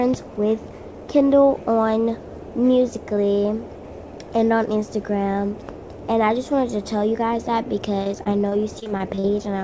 friends with Kendall on Musical.ly and on Instagram. And I just wanted to tell you guys that because I know you see my page and I